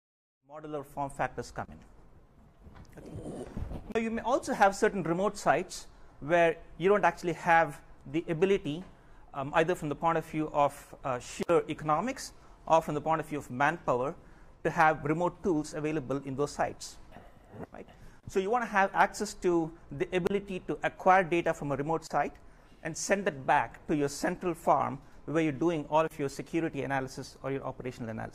HD8 modular form factors come in. Okay. Now, you may also have certain remote sites where you don't actually have the ability um, either from the point of view of uh, sheer economics or from the point of view of manpower to have remote tools available in those sites. Right? So you want to have access to the ability to acquire data from a remote site and send that back to your central farm where you're doing all of your security analysis or your operational